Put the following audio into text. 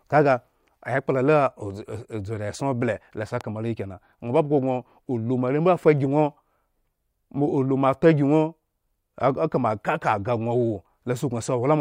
kaga ekpla la adzu dzula eson ble la si aka moare. kena, ŋwo ba bhgo gŋo, ulu moare mbo afaygi ŋwo, ulu moata ygi ŋwo eka moaka ka agah gŋo awo losuknu asi owlama